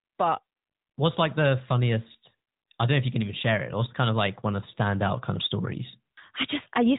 But what's like the funniest? I don't know if you can even share it. What's kind of like one of standout kind of stories? I just, I used